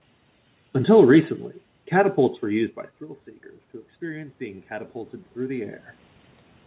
Until recently, catapults were used by thrill-seekers to experience being catapulted through the air.